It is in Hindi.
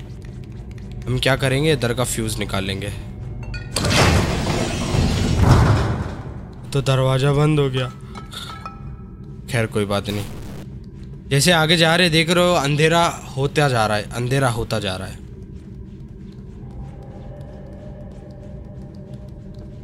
हूँ हम क्या करेंगे इधर का फ्यूज़ निकालेंगे तो दरवाज़ा बंद हो गया खैर कोई बात नहीं जैसे आगे जा रहे देख रहे हो अंधेरा होता जा रहा है अंधेरा होता जा रहा है